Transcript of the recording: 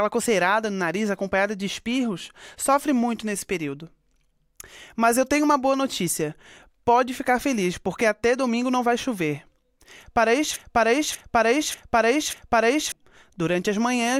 coceirada no nariz acompanhada de espirros, sofre muito nesse período. Mas eu tenho uma boa notícia. Pode ficar feliz, porque até domingo não vai chover. Para este Durante as manhãs,